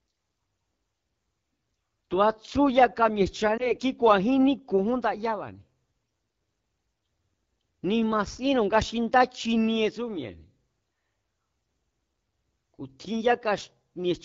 Tu̱a tsú yaka mi̱e̱jchanée- kíku̱a̱jín níku̱jún ndayába̱ne̱, ni̱ma̱ sínnu̱ nga xi nda chinie tsú mi̱e̱, ku̱ tjin yaka mi̱e̱jcha